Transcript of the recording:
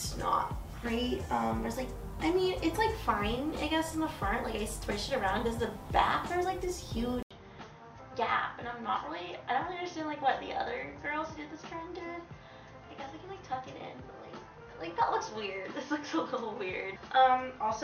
not great. Um, there's like I mean, it's like fine, I guess, in the front. Like I switched it around because the back there's like this huge gap, and I'm not really. I don't really understand like what the other girls who did this trend did. I guess I can like tuck it in, but, like like that looks weird this looks a little weird um also